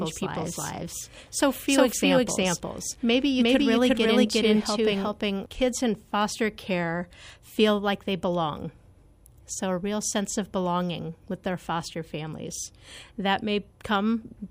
people's lives. So few examples. Maybe you could really get into helping kids in foster care feel like they belong. So, a real sense of belonging with their foster families. That may come